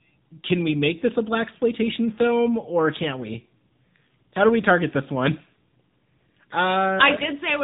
can we make this a blaxploitation film, or can't we? How do we target this one?" Uh, I did say I would